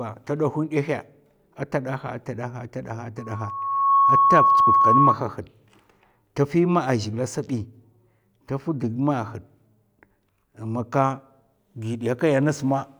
ba ta nduhnduhè a ta dha a ta dha a ta dha a ta tswudkan ma a hahad ta fima a zhigilè sabi ta fad ma haè maka ghi diyakaya ngas ma,